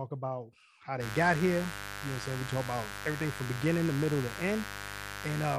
about how they got here. You know what I'm saying? We talk about everything from beginning to middle to end. And uh,